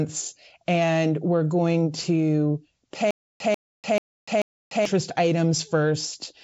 months, and we're going to pay interest items first.